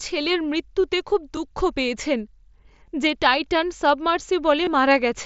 ছেলের মৃত্যুতে খুব দুঃখ পেয়েছেন, যে টাইটান সাবমার্সিবলে মারা গেছে।